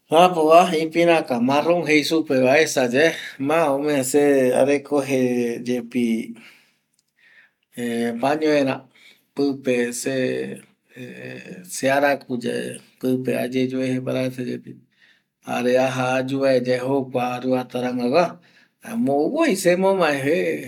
ipiraka marron jeisupe aesa yave ma ome se arekoje yepi pañuera pupe se arakuye pupe ayuvae yavi jaema jokua aroguata rangagua, jaema oime voi se mo mae